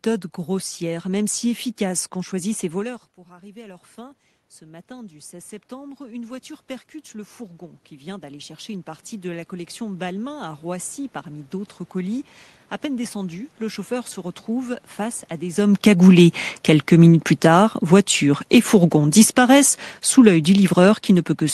méthode grossière, même si efficace, qu'ont choisi ces voleurs pour arriver à leur fin. Ce matin du 16 septembre, une voiture percute le fourgon qui vient d'aller chercher une partie de la collection Balmain à Roissy parmi d'autres colis. À peine descendu, le chauffeur se retrouve face à des hommes cagoulés. Quelques minutes plus tard, voiture et fourgon disparaissent sous l'œil du livreur qui ne peut que se rendre